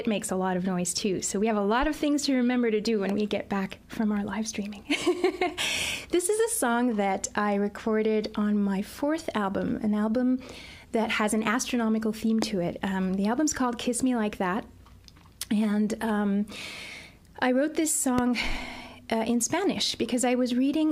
makes a lot of noise too. So we have a lot of things to remember to do when we get back from our live streaming. this is a song that I recorded on my fourth album, an album that has an astronomical theme to it. Um, the album's called Kiss Me Like That, and um, I wrote this song uh, in Spanish because I was reading